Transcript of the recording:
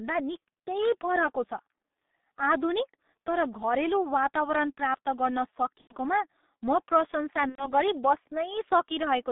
निकै परको छ, आधुनिक तर घरेलु वातावरण प्राप्त गर्न सकिएकोमा म प्रशंसा नगरी बस्नै सकिरहेको